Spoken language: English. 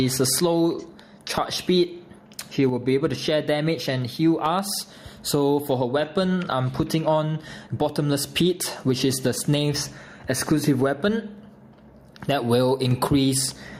a slow charge speed. She will be able to share damage and heal us. So for her weapon I'm putting on Bottomless Pit which is the snake's exclusive weapon that will increase the